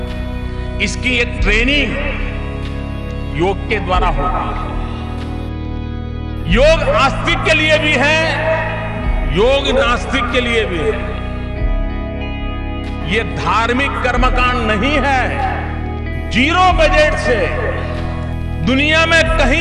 इसकी एक ट्रेनिंग योग के द्वारा होती है योग आस्तिक के लिए भी है योग नास्तिक के लिए भी है ये धार्मिक कर्मकांड नहीं है जीरो बजट से दुनिया में कहीं